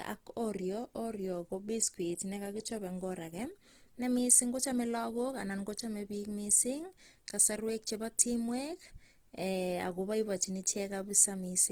ak Oreo. Oreo ko biskut ne kogichob en or age ne mising kochame lagok, anan kochame biik kasarwek chebo timwek agob boiboichin ichek kabisa.